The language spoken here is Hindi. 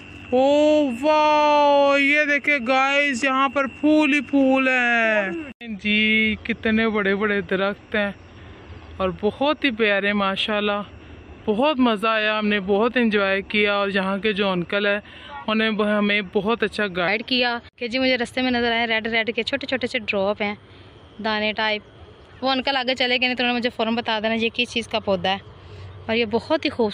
ओ वाह ये देखे गाइस यहाँ पर फूल ही फूल हैं जी कितने बड़े बड़े दरख्त हैं और बहुत ही प्यारे माशाल्लाह बहुत मज़ा आया हमने बहुत इन्जॉय किया और यहाँ के जो अंकल है उन्होंने हमें बहुत अच्छा गाइड किया कि जी मुझे रास्ते में नज़र आए रेड रेड के छोटे छोटे से ड्रॉप हैं दाने टाइप वो अंकल आगे चले गए नहीं तो उन्होंने मुझे फ़ौरन बता देना ये किस चीज़ का पौधा है और ये बहुत ही